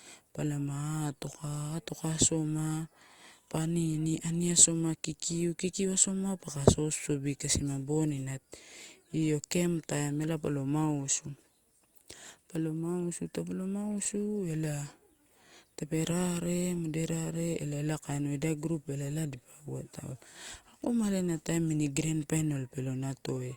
palama atoka, atoka asoma, pa aniani, aniani asoma pa kikiu, kikiu asoma paka sosobi kasi ma boni na io camp taim ela palo amusu. Palo mausu, palo mausu, tapa lo mausu ela tape rare moderate ela kainiuwa, idai group ela, ela dipauwa, taulo, akoala ena taim amini grand final pelo natoia.